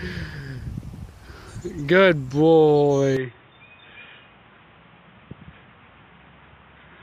Good boy.